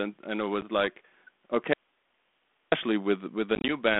and and it was like, okay, especially with with a new band